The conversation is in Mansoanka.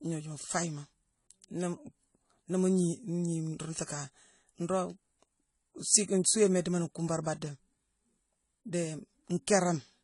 gnojuma fayima. Nii mu-nii mu gnii- gnii nruundu kangh, nroog siikime suuéma idiimo ni kumbar baada, dii nkééréme.